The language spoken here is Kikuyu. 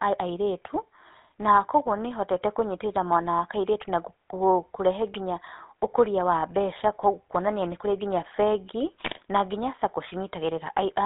airĩtu, na kwoguo nĩhotete kũnyitĩrĩra mwana wa kairĩtu na kũ, kũrehe nginya ũkũria wa mbeca kuonania nĩkũrĩ nginya bengi, na nginya Sacco cinyitagĩrĩra aa,